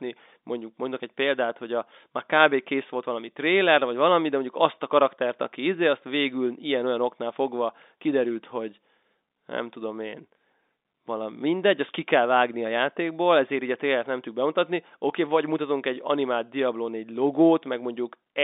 mondjuk mondok egy példát, hogy a, már kb. kész volt valami trailer, vagy valami, de mondjuk azt a karaktert, aki izé, azt végül ilyen-olyan oknál fogva kiderült, hogy nem tudom én, valami mindegy, azt ki kell vágni a játékból, ezért így a trailert nem tudjuk bemutatni. Oké, okay, vagy mutatunk egy animált Diablo 4 logót, meg mondjuk